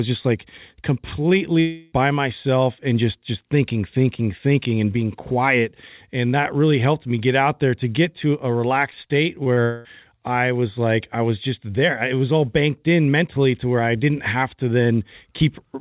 just like completely by myself and just just thinking thinking thinking and being quiet and that really helped me get out there to get to a relaxed state where I was like, I was just there. It was all banked in mentally to where I didn't have to then keep